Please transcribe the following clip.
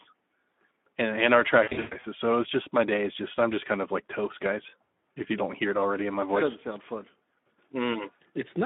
and, and our tracking devices. So it's just my day is just I'm just kind of like toast, guys. If you don't hear it already in my voice, that doesn't sound fun. Mm. It's not.